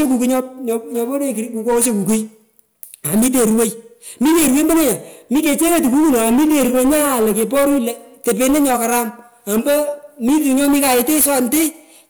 kukui nyopor odeny kukwoghsho kukui amitenyi ruwoi mitengi ruwei ompone nya mi kechengoi tukutu no amitenyi ruwoi nya lo keporunyi lo topeno nyo karam ompomi kugh nyomi kayete swanete